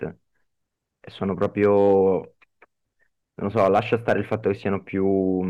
E sono proprio non so, lascia stare il fatto che siano più,